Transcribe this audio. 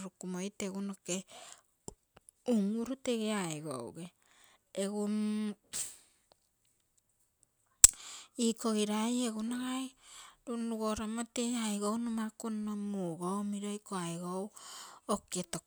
pamparurukumoi tegu noke un-uru tege aigoue egu iko girai egu nagai runrugo romo tee aigou nomaku nno mugou miri, iko aigou oke